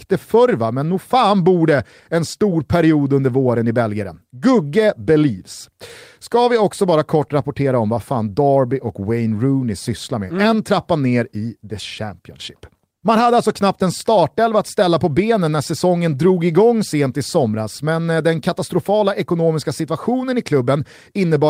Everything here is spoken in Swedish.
det förr va, men nog fan borde en stor period under våren i Belgien. Gugge Bygge believes. Ska vi också bara kort rapportera om vad fan Darby och Wayne Rooney sysslar med. Mm. En trappa ner i The Championship. Man hade alltså knappt en startelva att ställa på benen när säsongen drog igång sent i somras, men eh, den katastrofala ekonomiska situationen i klubben innebar